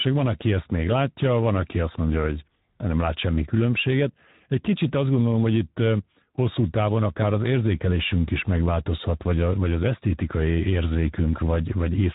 Van, aki ezt még látja, van, aki azt mondja, hogy nem lát semmi különbséget. Egy kicsit azt gondolom, hogy itt hosszú távon akár az érzékelésünk is megváltozhat, vagy, a, vagy az esztétikai érzékünk, vagy, vagy